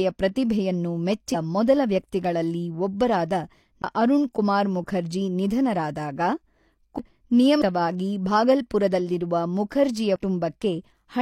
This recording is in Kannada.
ಪ್ರತಿಭೆಯನ್ನು ಮೆಚ್ಚಿದ ಮೊದಲ ವ್ಯಕ್ತಿಗಳಲ್ಲಿ ಒಬ್ಬರಾದ ಅರುಣ್ ಕುಮಾರ್ ಮುಖರ್ಜಿ ನಿಧನರಾದಾಗ, ನಿಯಮಿತವಾಗಿ ಭಾಗಲ್ಪುರದಲ್ಲಿರುವ ಮುಖರ್ಜಿಯವರ ಕುಟುಂಬಕ್ಕೆ